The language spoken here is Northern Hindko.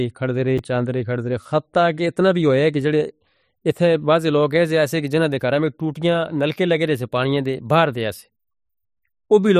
کھڑتے رہے، چاندے رہے، کھڑتے رہے۔ خطہ کہ اتنا بھی ہویا ہے کہ جڑے اتھے بعض لوگ ہیں، ایسے کی جنہاں دے کھاراں میں ٹوٹیاں نلکے لگے رہے تھے پانیان دے، باہر دے ہیں۔ وہ بھی